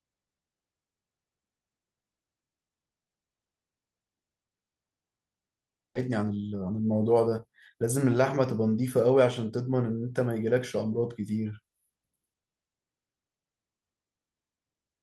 ابعدني عن ال- عن الموضوع ده لازم اللحمة تبقى نضيفة قوي عشان تضمن إن أنت ما يجيلكش أمراض كتير